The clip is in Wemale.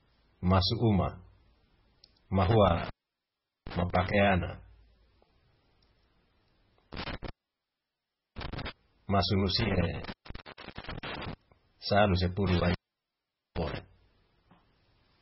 masu uma mapakeana. Masu nusie sa alu sepulu